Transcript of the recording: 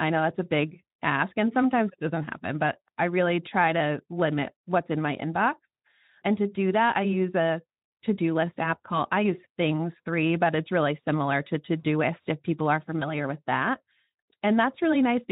I know that's a big ask and sometimes it doesn't happen, but I really try to limit what's in my inbox. And to do that, I mm-hmm. use a to do list app called, I use Things 3, but it's really similar to Todoist if people are familiar with that. And that's really nice